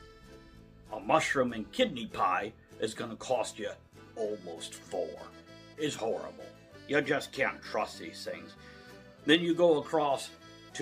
a mushroom and kidney pie is going to cost you almost 4. It's horrible. You just can't trust these things. Then you go across